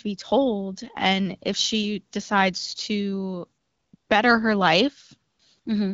be told. And if she decides to better her life, mm-hmm.